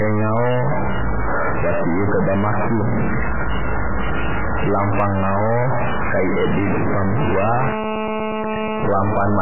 kai ngao wati iu kaiba makin lampa ngao kai edin upa mbua lampan ma